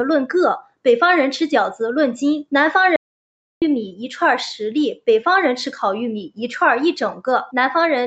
论个，北方人吃饺子论斤。南方人玉米一串十粒，北方人吃烤玉米一串一整个。南方人